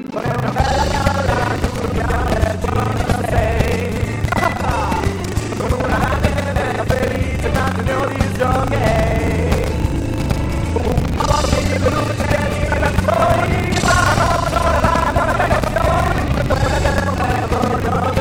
Vorrei una bella Cadillac azzurro chiaro del 56 Con una radio che mi renda felice tanto il mio disjockey Un giubbotto, mille luci, diecimila canzoni Che parlano di sole, parli, amore ed emozioni Tutte quelle del momento voglio proprio